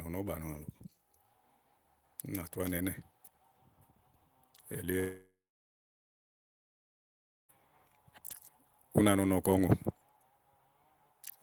nɔ̀nɔ ówó bàa nɔɔ̀. ù nà tú anà ínɛ̀ elí u na nu ɔnɔ ko ùŋò